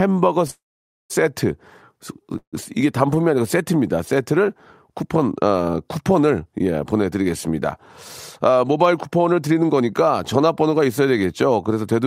햄버거 세트, 이게 단품이 아니고 세트입니다. 세트를 쿠폰, 어, 쿠폰을, 예, 보내드리겠습니다. 아, 모바일 쿠폰을 드리는 거니까 전화번호가 있어야 되겠죠. 그래서